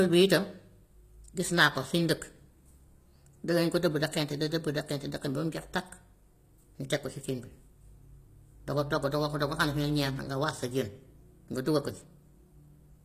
Tur bi itam gis naa ko fi ñu dëkk, danañ ko dëbb di xentu di dënn di xentu di xentu ba mu jeex tàkk ñu teg ko si cin bi da koo togg doo ko doo ko xam ci biir ñeex bi nga waas sa jën nga dugal ko si,